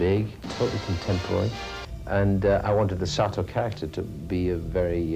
big, totally contemporary. And uh, I wanted the Sato character to be a very,